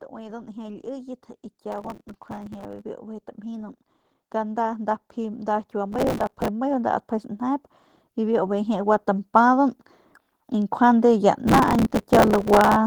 tauidan jie liyet y kiaguan bijiy biu jie tamjinan kada nda pji nda mejeu nda asta pje meju nda pje sanjep y biu bijiy jie gua tampadan y ya njuande ya nanañ kiau lagua